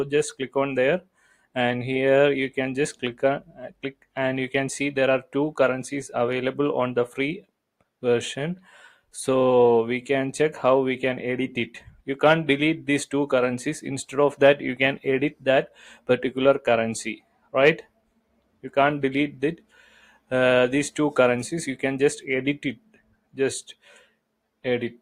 just click on there and here you can just click uh, click and you can see there are two currencies available on the free version so we can check how we can edit it you can't delete these two currencies instead of that you can edit that particular currency right you can't delete it uh, these two currencies you can just edit it just edit